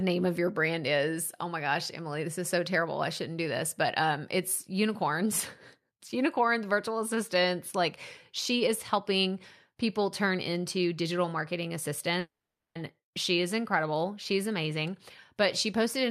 name of your brand is. Oh my gosh, Emily, this is so terrible. I shouldn't do this, but um, it's unicorns. it's unicorns, virtual assistants. Like she is helping people turn into digital marketing assistants and she is incredible. She's amazing. But she posted in